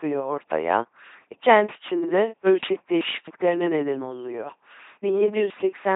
çıkıyor ortaya kent içinde ölçek değişikliklerine neden oluyor. 1789